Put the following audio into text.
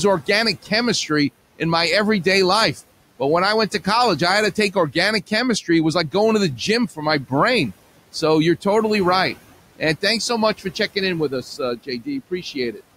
organic chemistry in my everyday life. But when I went to college, I had to take organic chemistry. It was like going to the gym for my brain. So you're totally right. And thanks so much for checking in with us, uh, JD. Appreciate it.